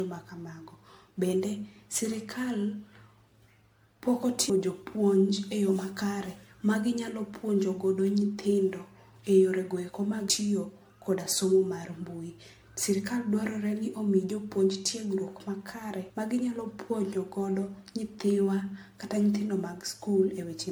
joma kamago. Bende sirikal pok otiego jopuonj e yo makare maginyalo puonjo godo nyithindo e yoregoeko mag tiyo koda somo mar mbui. Sirikal dwarore ni mondo omi jopuonj tiegruok makare maginyalo puonjogodo nyithiwa kata nyithindo mag skul e weche